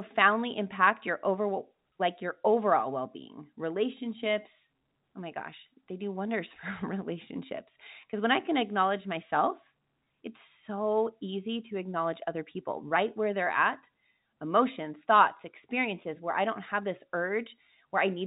profoundly impact your overall like your overall well-being relationships oh my gosh they do wonders for relationships because when i can acknowledge myself it's so easy to acknowledge other people right where they're at emotions, thoughts, experiences where I don't have this urge where I need